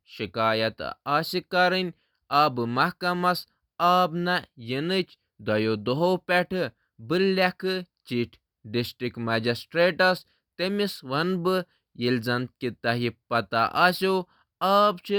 شِکایت کرنہٕ خٲطرٕ فون کران زِ مےٚ چھُنہٕ دۄن دۄہَن منٛز آب آمُت۔ بہٕ لیکھہٕ ضلع مجسٹریٹَس اکھ درخاست زِ آب کوٗتاہ چھُ